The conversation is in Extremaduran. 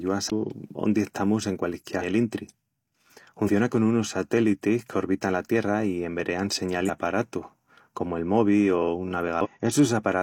ayúa a hilu ondi estamus en qualisquiá nel intri. Hunciona con unus satélitis qu'orbitan la Tierra i enverean señalis a aparatus, comu el mobi o un navegaol. Essus aparatus